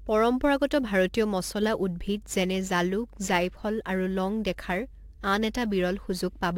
পৰম্পৰাগত ভাৰতীয় মচলা উদ্ভিদ যেনে জালুক, জায়ফল আৰু লং দেখাৰ আন এটা বিৰল সুযোগ পাব